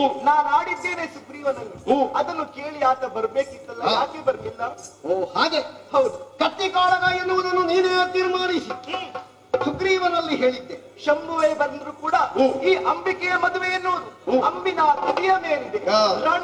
ನಾನು ಆಡಿದ್ದೇನೆ ಸುಗ್ರೀವನಲ್ಲಿ ಅದನ್ನು ಕೇಳಿ ಆತ ಬರ್ಬೇಕಿತ್ತಲ್ಲ ಯಾಕೆ ಬರ್ಲಿಲ್ಲ ಓ ಹಾಗೆ ಹೌದು ಕತ್ತಿ ಕಾಳಗ ಎನ್ನುವುದನ್ನು ನೀನೇ ತೀರ್ಮಾನಿಸಿ ಸುಗ್ರೀವನಲ್ಲಿ ಹೇಳಿದ್ದೆ ಶಂಭುವೇ ಬಂದ್ರು ಕೂಡ ಈ ಅಂಬಿಕೆಯ ಮದುವೆ ಎನ್ನುವುದು ಅಂಬಿನ ಕೃತಿಯ ಮೇಲಿದೆ